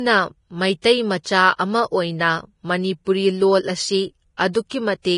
ꯃꯩꯇꯩ ꯃꯆꯥ ꯑꯃ ꯑꯣꯏꯅ ꯃꯅꯤꯄꯨꯔꯤ ꯂꯣꯜ ꯑꯁꯤ ꯑꯗꯨꯛꯀꯤ ꯃꯇꯤꯛ